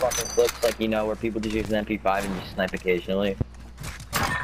fucking clips, like you know, where people just use an MP5 and just snipe occasionally.